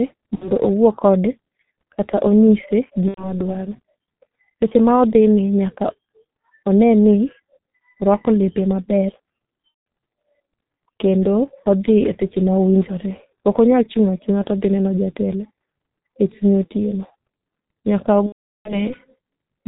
mondo owuo kode, kata onyise gima odwaro. Seche ma odhini nyaka one ni orwako lepe maber, kendo odhi e seche ma owinjore. Okonyal chung' achung'a todhi neno jatelo e chuny otieno. Nyaka